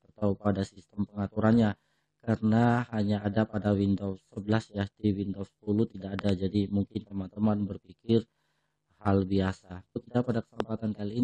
atau pada sistem pengaturannya karena hanya ada pada Windows 11 ya di Windows 10 tidak ada jadi mungkin teman-teman berpikir hal biasa kita pada kesempatan kali ini